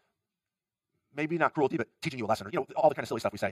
maybe not cruelty, but teaching you a lesson or, you know, all the kind of silly stuff we say